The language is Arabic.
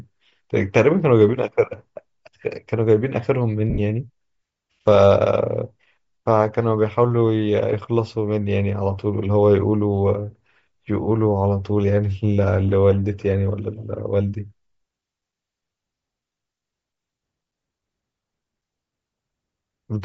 ت- تقريبا كانوا جايبين آخر كانوا جايبين اخرهم مني يعني ف فكانوا بيحاولوا ي- يخلصوا مني يعني على طول اللي هو يقولوا يقولوا على طول يعني ل- لوالدتي يعني ولا لوالدي